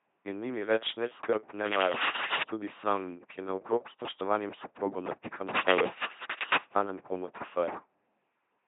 In ni mi več ne skrb ne mar, če tudi sam, ki naokrog spoštovanim soprogom natikam rogove, postanem komu trofeja.